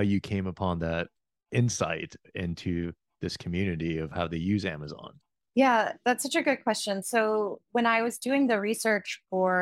you came upon that insight into this community of how they use Amazon? Yeah, that's such a good question. So, when I was doing the research for